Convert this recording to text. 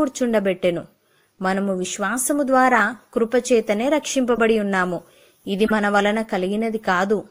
కూర్చుండబెట్టెను మనము విశ్వాసము ద్వారా కృపచేతనే రక్షింపబడి ఉన్నాము ఇది మన వలన కలిగినది కాదు